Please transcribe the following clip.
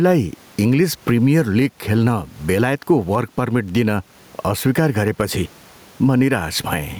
English Premier League खेल्न बेलायतको work permit दिन अस्वीकार गरेपछि म निराश भएँ ।